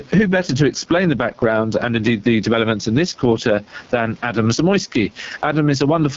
who better to explain the background and indeed the developments in this quarter than Adam Zamoyski? Adam is a wonderful